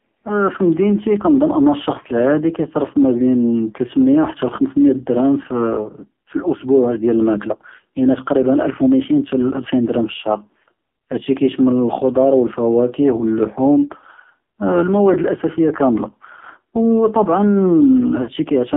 פי מדינתי, כנזן אן אלשכּץ אלעאדי כיצרף מאבין תלתמיא חתא לחמסמיא דירהם פי אלאסבוע דיאל אלמאכלא יעני תקראיבן אלף ומיתין תאל אלפין דירהם פי אלשהר האד אלשי כישמל אלחצ'אר ואלפוואכה ואללחום ואלמוואד אלאסאסיה כמלא וטבען האד אלשי כיעתאמד